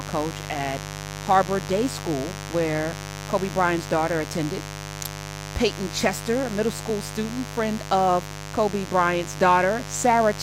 coach at Harbor Day School, where Kobe Bryant's daughter attended. Peyton Chester, a middle school student, friend of Kobe Bryant's daughter, Sarah